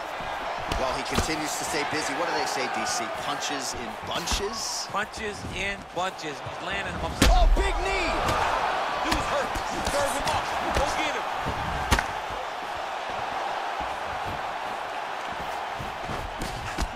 Well, he continues to stay busy. What do they say, DC? Punches in bunches? Punches in bunches. He's landing them upside. Oh, big knee! Dude's hurt. Serve him off. Go get him.